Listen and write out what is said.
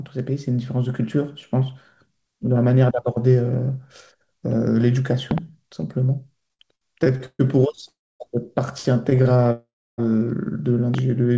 ces pays, c'est une différence de culture, je pense, dans la manière d'aborder. euh, euh, l'éducation, tout simplement. Peut-être que pour eux, ça fait partie intégrale de l'indi- de